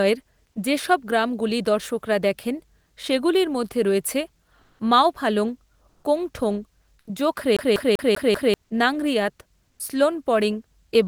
যে সব গ্রামগুলি দর্শকরা দেখেন, সেগুলির মধ্যে রয়েছে, মাওফালং, কোংঠোং, জাখরেম, নংরিয়াত, শ্নোনপডেং